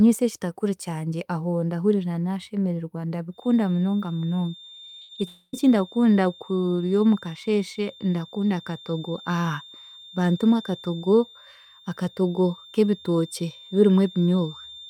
nkanywisa ekitakuri kyangye aho ndahurira naashemererwa ndabikunda munonga munonga. eki ndakunda kurya omu kasheeshe, ndakunda akatogo aah bantumwe akatogo, akatogo k'ebitookye birimu ebinyoobwa